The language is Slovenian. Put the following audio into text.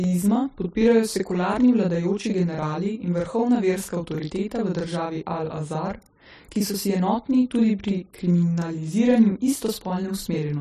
ateizma podpirajo sekularni vladajoči generali in vrhovna verska avtoriteta v državi Al Azhar, ki so si enotni tudi pri kriminaliziranju istospolne usmerjenosti.